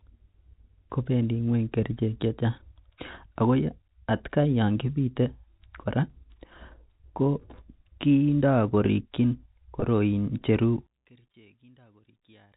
kobendii ng'uony kerichek chechang. Ako atGai Yoon kibite kora ko kindoo korikei koroin icheru kerichek